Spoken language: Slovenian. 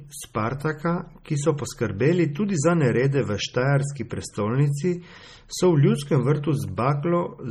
Spartaka, ki so poskrbeli tudi za nerede v štajerski prestolnici, so v Ljudskem vrtu z baklo